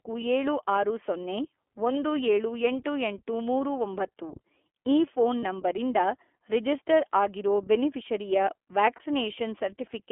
ಏಳು ಆರು ಸೊನ್ನೆ ಒಂದು ಏಳು ಎಂಟು ಎಂಟು ಮೂರು ಒಂಬತ್ತು ಈ ಫೋನ್‌ ನಂಬರಿಂದ ರಿಜಿಸ್ಟರ್‌ ಆಗಿರೋ ಬೆನಿಫಿ಼ಷರಿಯ ವ್ಯಾಕ್ಸಿನೇಷನ್‌ ಸರ್ಟಿಫಿ಼ಕೇಟ್ಸ್‌